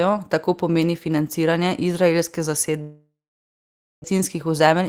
tako pomeni financiranje izraelske zasedbe palestinskih ozemelj